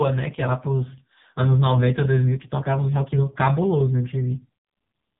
né? Que é lá pros anos noventa, dois mil que tocava uns rock cabuloso na MTV.